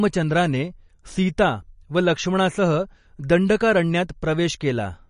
रामचंद्राने सीता व लक्ष्मणासह दंडकारण्यात प्रवेश केला.